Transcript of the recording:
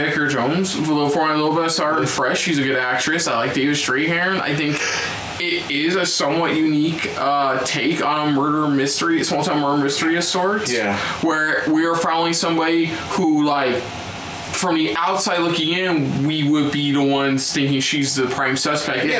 Edgar Jones for a little bit starting fresh. She's a good actress. I like David Strathairn. I think it is a somewhat unique uh, take on a murder mystery, small time murder mystery of sorts. Yeah. Where we are following somebody who like from the outside looking in, we would be the ones thinking she's the prime suspect. Yeah,